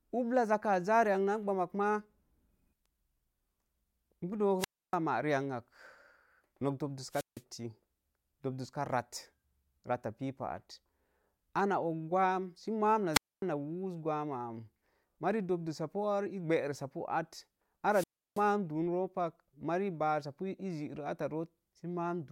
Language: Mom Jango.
ubla za kaa ja ri ak naa gbanmak maa, n pu dooru maa rian ak maa, nok dobduska tetti, dobduska rat, ratta ta pipah at ana ag gwan sə maam na na woos gwam ma am mari dobelus sapu ar ii bə reesa pu at, arra maam duun roo pak, mari ii barisapu ii jii rə otta root sə maam